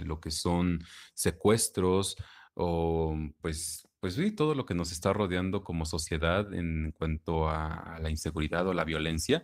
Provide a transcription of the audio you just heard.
lo que son secuestros o pues pues sí todo lo que nos está rodeando como sociedad en cuanto a, la inseguridad o la violencia